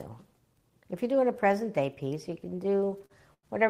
to. If you're doing a present day piece, you can do whatever